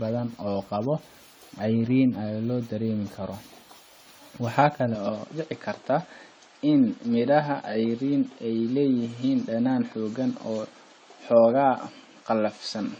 badan oo qaab cayriin ah loo dareemi karo. Waxaa kale oo dhici karta in midhaha cayriinka ahi ay leeyihiin dhadhan xooggan oo xoogaa qallafsan,